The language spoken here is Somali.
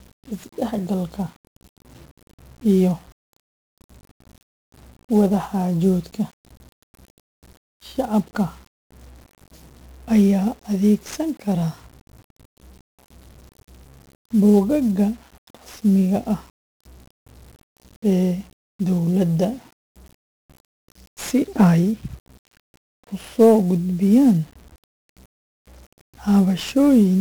is-dhexgalka iyo wada-xaajoodka. Shacabka ayaa adeegsan kara bogagga rasmiga ah ee dowladda si ay u soo gudbiyaan cabashooyin,